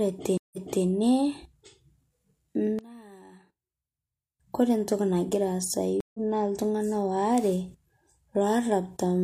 tene naa kore ntokii nagira aasayu naa ltung'ana oare oraapita